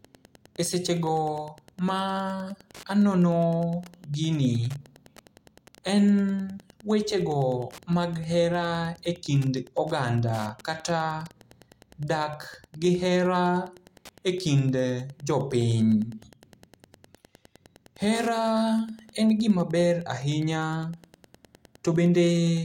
e sechego ma anono gini, en wechego mag hera e kind oganda, kata dak gi hera e kind jopiny. Hera en gima ber ahinya, to bende